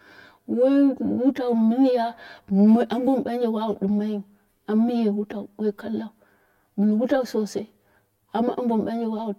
woi wulau mɨ mɨnyo ambo mɨ banje wawu ɗimmai yiu amma mɨye wutau woi kakau, mɨn wutau sosai, amma ambo mɨ ɓanje wawu